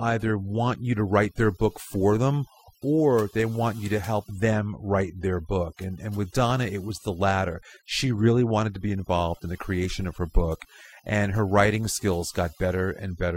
either want you to write their book for them or they want you to help them write their book. And, and with Donna, it was the latter. She really wanted to be involved in the creation of her book, and her writing skills got better and better